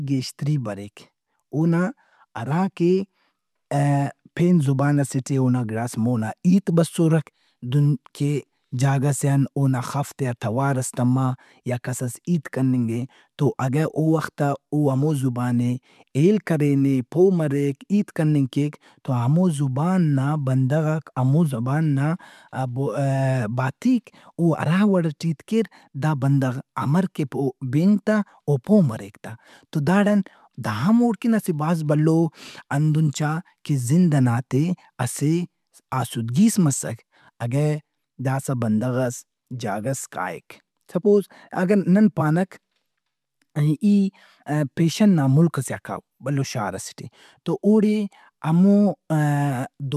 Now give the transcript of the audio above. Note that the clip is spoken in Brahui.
گیشتری بریک، اونا ہرا کہ آ- پین زبان ئسے ٹے اونا گڑاس مونا ہیت بسُّرک دہن کہ جاگہ سے ان اونا خفتے آ توارس تمّا یا کسس ہیت کننگ اے تواگہ او وختا اوہموزبان ئے ہیل کرینے، پو مریک، ہیت کننگ کیک تو ہمو زبان نا بندغاک، ہمو زبان نا آبو- آ- بھاتیک او ہراوڑئٹے ہیت کیردا بندغ ہمرکہ پو- بنگ تااو پو مریک تا۔ تو داڑآن داہم اوڑکن اسہ بھازبھلوہندن چا کہ زند ئنا تہِ اسہ آسودگِیس مسّک۔ اگہ داسا بندغس جاگہس کائک سپوزاگہ نن پانک ای پیشن نا ملک ئسے آ کاو، بھلو شار ئسے ٹے تو اوڑے ہمو آ-